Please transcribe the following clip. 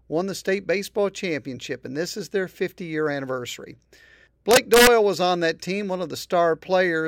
won the state baseball championship, and this is their 50 year anniversary. Blake Doyle was on that team, one of the star players,